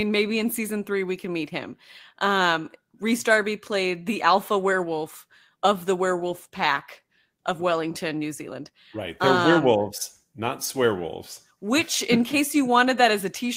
mean, maybe in season three we can meet him. Um, Rhys Darby played the alpha werewolf of the werewolf pack of Wellington, New Zealand. Right. They're um, werewolves, not swearwolves. Which, in case you wanted that as a t